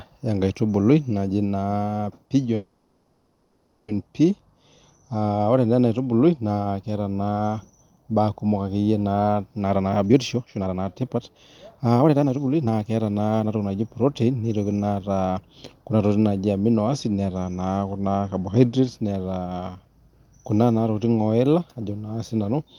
enkaitubului naaji aa pijion tree ore naa enkaitubului neet mbaa kumok naata biotisho arashu naata naa tipat ore naa ena aitubului neetaa kunaa tokitin naaji proteins Neeta Kuna tokitin naaji aminal acida Neeta carbohydrates Neeta Kuna tokitin oila